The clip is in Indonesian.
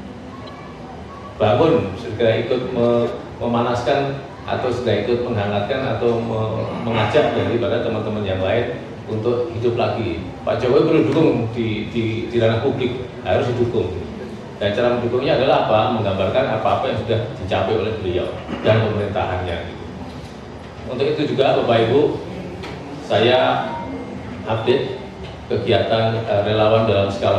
bangun, segera ikut memanaskan atau segera ikut menghangatkan atau mengajak pada teman-teman yang lain untuk hidup lagi. Pak Jokowi perlu dukung di, di, di ranah publik harus didukung dan cara mendukungnya adalah apa menggambarkan apa-apa yang sudah dicapai oleh beliau dan pemerintahannya untuk itu juga Bapak Ibu saya update kegiatan eh, relawan dalam skala